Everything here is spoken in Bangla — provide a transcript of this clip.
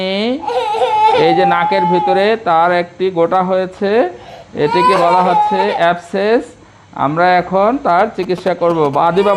এই যে নাকের ভিতরে তার একটি গোটা হয়েছে এটিকে বলা হচ্ছে অ্যাপসেস আমরা এখন তার চিকিৎসা করব আদিবা